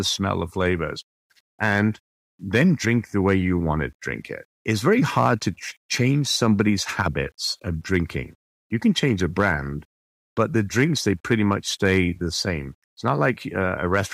to smell the flavors and then drink the way you want to drink it. It's very hard to ch- change somebody's habits of drinking. You can change a brand, but the drinks, they pretty much stay the same. It's not like uh, a restaurant